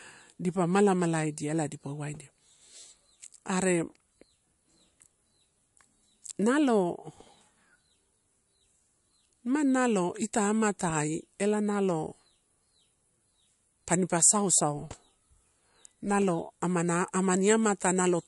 dipa uaedia. Are nalo, imani nalo ita amati ela nalo panipa saosao nalo amatai or